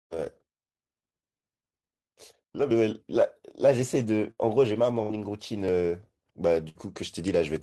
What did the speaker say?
Là, mais ouais, là, là, j'essaie de. En gros, j'ai ma morning routine. euh, bah, du coup, que je t'ai dit, là, je vais